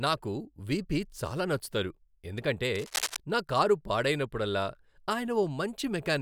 నాకు వీపీ చాలా నచ్చుతారు ఎందుకంటే, నా కారు పాడైనప్పుడల్లా ఆయన ఓ మంచి